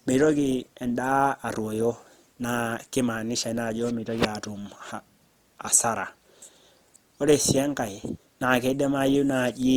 mitoki edaa aroyo naa kimaanisha naa ajo mitoki aatum asara , ore sii enkae naa kidimayu naaji